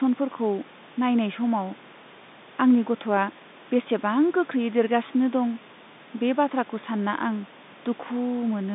अप्सनफोरखौ नायनाय समाव आंनि गथ'आ बेसेबां गोख्रैयै देरगासिनो दं, बे बाथ्राखौ सान्ना आं दुखु मोनो।